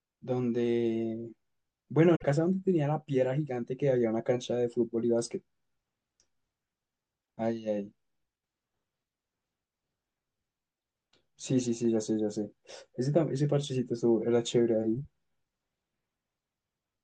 donde, bueno, en la casa donde tenía la piedra gigante que había una cancha de fútbol y básquet. Ay, ay. Sí, sí, sí, ya sé, ya sé. Ese, tam- ese parchecito estuvo- era chévere ahí.